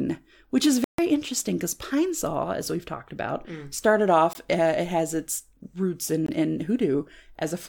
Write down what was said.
which is very interesting because Pine-Sol, as we've talked about, mm. started off, uh, it has its roots in, in hoodoo as a